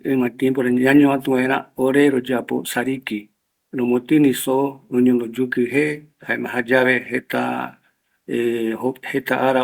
roñovätu vaera, ore royapo sariki, romotini soo, roñono yukɨ jee jare jayave jeta ara